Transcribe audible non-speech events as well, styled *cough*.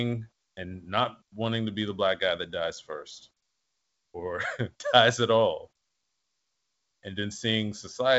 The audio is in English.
and not wanting to be the black guy that dies first or *laughs* dies at all. And then seeing society